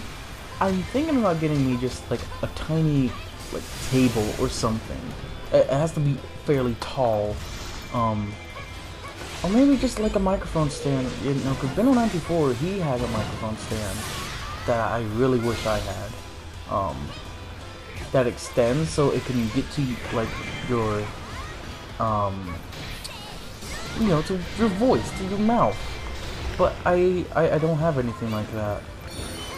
I'm thinking about getting me just like a tiny like table or something. It, it has to be fairly tall. Um, or maybe just like a microphone stand, you know, because beno 94 he has a microphone stand that I really wish I had. Um, that extends so it can get to like your, um, you know, to your voice, to your mouth. But I, I, I don't have anything like that.